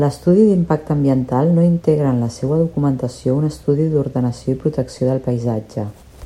L'estudi d'impacte ambiental no integra en la seua documentació un estudi d'ordenació i protecció del paisatge.